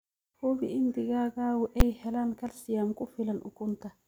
Hubi in digaagadu ay helaan kalsiyum ku filan ukunta.